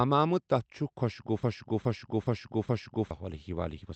امامٕہ تَتھ چھُ خوش الله علیہ